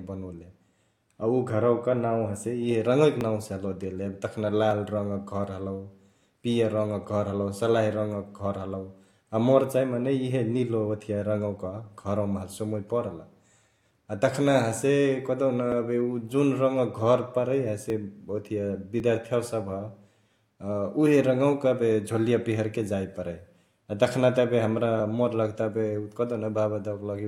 बनोले । अ उ घरवक नांउ हसे इहे रङ्गवा नाउसे हलौ देले, तखना लाल रङ्गक घर हलौ, पियर रङ्गक घर हलौ, सलाही रङ्गक घर हालौ अ मोर चैं मने इहे निलो ओथिया रङ्गवा क घरमा हल्सु परल । अ तखना हसे कहदेउन एबे उ जुन रङ्गवा क घर परै हसे ओथिया बिद्यार्थिवा सभ अ उहे रङ्गवा क एबे झोलियावा पेहरके जाइ परै । अ तखना त एबे हमरा मोर लघी त एबे कहदेउन बाबा दाओ लघी